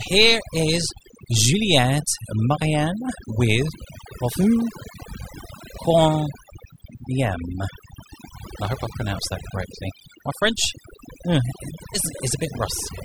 here is Juliette Marianne with Pourvu qu'on m'aime," And I hope I've pronounced that correctly. My French eh, is, is a bit rusty at